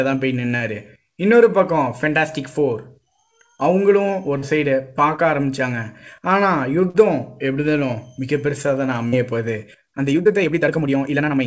தான் போய் நின்னார் இன்னொரு பக்கம் ஃபென்டாஸ்டிக் ஃபோர் அவங்களும் ஒரு சைடு பார்க்க ஆரம்பித்தாங்க ஆனால் யுத்தம் எப்படிதலும் மிக பெருசாக தானே அமைய போகுது அந்த யுத்தத்தை எப்படி தடுக்க முடியும் இல்லைன்னா நம்ம